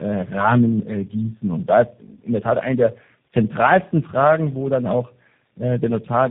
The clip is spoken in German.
äh, Rahmen äh, gießen. Und da ist in der Tat eine der zentralsten Fragen, wo dann auch äh, der Notar,